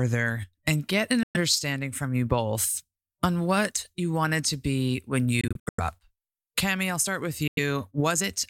further and get an understanding from you both on what you wanted to be when you grew up. Cami, I'll start with you. Was it